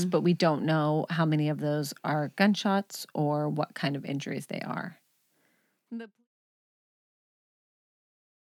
mm-hmm. but we don't know how many of those are gunshots or what kind of injuries they are. The police sergeant said at this point, we have